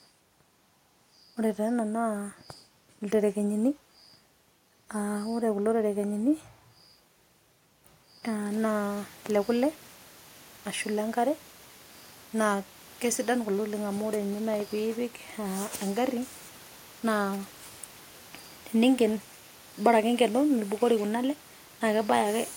Ore taa ea naa ile ilterekenyini a ore taa kulo terekenyini, naa le kule ashu le nkare naa kesidan kulo oleng' amu ore nye nai piipik engari naa teniinken bora ake nkeno mibukori kuna ale naa kebaya ake